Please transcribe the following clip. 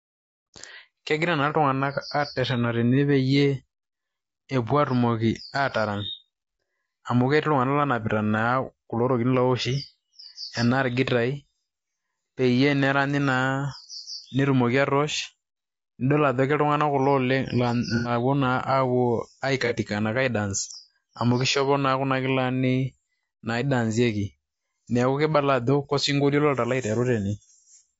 Kegira naa iltung'anak arrerrena tene peyie, epuo atumoki atarany amu ketii iltung'anak onapita kulo tokiting' lowoshi, enaa gitai, peyie neranyi naa netumoki atoosh. Nidol ake ajo iltung'anak kulo oleng' puo na apuo aikatika enaa ai dance ,amu kishopo naa kuna kilani n naidanzieki. Neeku kibala ajo kosinkolio oloito alo aiteru tene.